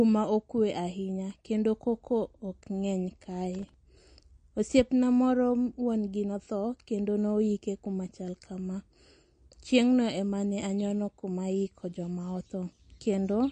kuma okwe ahinya, kendo koko ok ng'eny kae. Osiepna moro wuon gi nothoo, kendo noike kuma chalo kama. Chieng'no ema ne anyono kuma iiko joma otho. Kendo